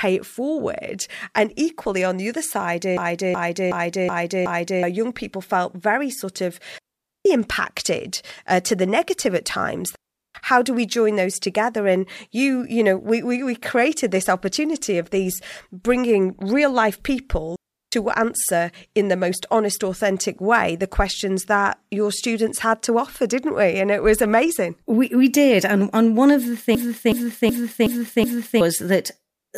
pay it forward. And equally on the other side, in, young people felt very sort of, impacted. Uh, uh, to the negative at times, how do we join those together? And you, you know, we, we, we created this opportunity of these bringing real life people to answer in the most honest, authentic way the questions that your students had to offer, didn't we? And it was amazing. We, we did. And, and one of the things was that